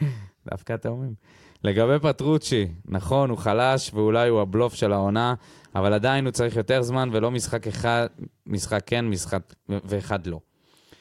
דווקא התאומים. לגבי פטרוצ'י, נכון, הוא חלש ואולי הוא הבלוף של העונה, אבל עדיין הוא צריך יותר זמן ולא משחק אחד, משחק כן, משחק ואחד לא.